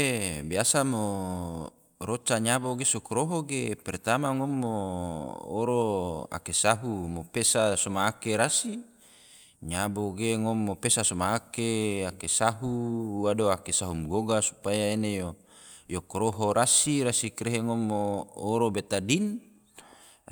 biasa mo roca nyabo ge so koroho ge, pertama ngom mo oro ake sahu mo ppesa soma ake rasi nyabo ge ngom so pesa ake sahu, ua do ake sahu ma goga, supaya ene yo koroho, rasi karehe ngom mo oro betadin,